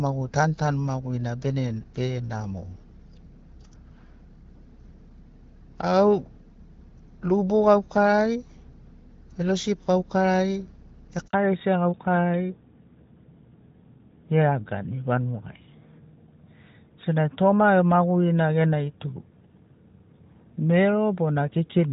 magur tantanu magurina be namo au lubu gaukarari feloship gaukarari ekalesia gaukarari eragani vanugai senagi toma magurina genai tu mero bona kekeni